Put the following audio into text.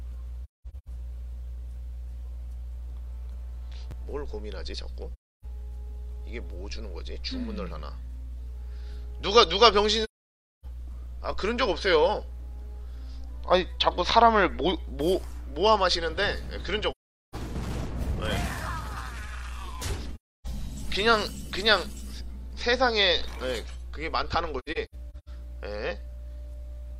뭘 고민하지 자꾸 이게 뭐 주는 거지 주문을 음. 하나 누가 누가 병신이라 아 그런 적 없어요 아니 자꾸 사람을 뭐뭐 모 모함하시는데 예, 그런 적 예. 그냥 그냥 세상에 예, 그게 많다는 거지. 예.